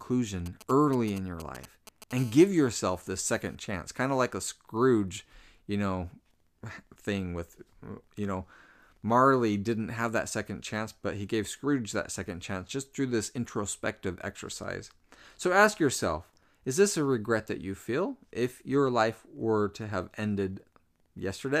conclusion early in your life and give yourself this second chance, kind of like a Scrooge, you know, thing with, you know, Marley didn't have that second chance, but he gave Scrooge that second chance just through this introspective exercise. So ask yourself is this a regret that you feel if your life were to have ended yesterday